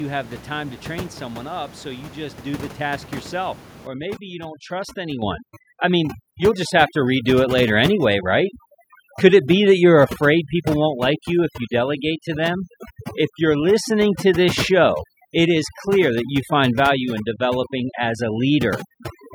you have the time to train someone up, so you just do the task yourself. Or maybe you don't trust anyone. I mean, you'll just have to redo it later anyway, right? Could it be that you're afraid people won't like you if you delegate to them? If you're listening to this show, it is clear that you find value in developing as a leader.